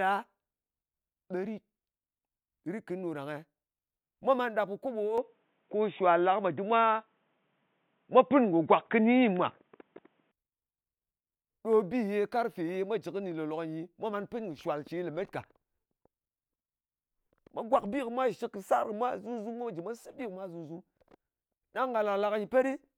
ɗa, ɓe rit. Rit kɨni ɗo ɗang-e? Mwa man ɗap kɨ koɓo, ɗo shuwal ɗa, ko mwa dɨm mwa pin ngò gwak kɨni mwa. Ko bi ye karfe ye mwa jɨ kɨnɨ lòk-lok nyi, mwa man pɨn kɨ shuwal ce lemet. Mwa gwak bi kɨ mwa shɨk kɨ sar kɨ mwa zum-zum ko mwa jɨ mwa sè bi kɨ mwa, zum-zum. Ɗang ka làk nyɨ petɗi,